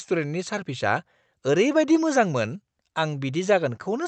रेस्टुरेन्टनि सारभिसआ ओरैबायदि मोजांमोन, आं बिदि जागोनखौनो